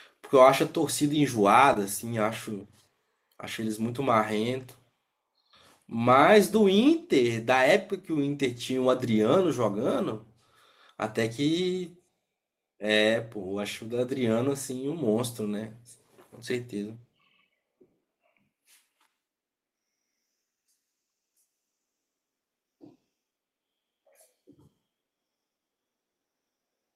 porque eu acho a torcida enjoada, assim, acho, acho eles muito marrentos. Mas do Inter, da época que o Inter tinha o Adriano jogando, até que é, pô, eu acho o Adriano assim um monstro, né? Com certeza.